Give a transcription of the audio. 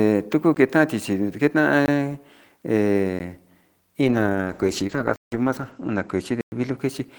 kutu ke'e nachi xhi kena'a he ina kuechi njan yukuu nuu maxa'a nakue vilu kuechi